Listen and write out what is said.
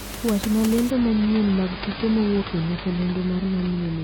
Wachna lendo manyien mag tuke mowuok e nyakalondo mar nam lolwe